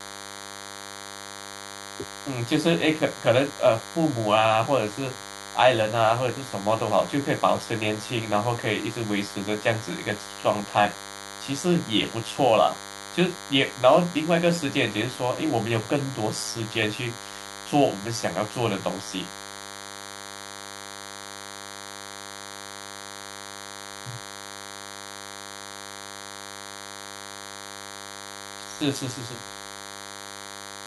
嗯，就是诶，可可能呃，父母啊，或者是爱人啊，或者是什么都好，就可以保持年轻，然后可以一直维持着这样子一个状态，其实也不错啦。就是也，然后另外一个时间点就是说，诶，我们有更多时间去做我们想要做的东西。是是是是